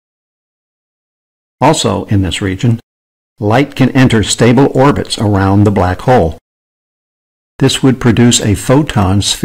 Also in this region, light can enter stable orbits around the black hole. This would produce a photon